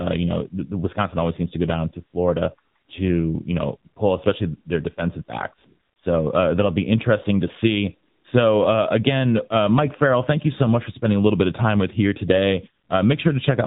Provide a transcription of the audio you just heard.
you know, the, the Wisconsin always seems to go down to Florida to, you know, pull, especially their defensive backs. So uh, that'll be interesting to see. So uh, again, uh, Mike Farrell, thank you so much for spending a little bit of time with here today. Uh, make sure to check out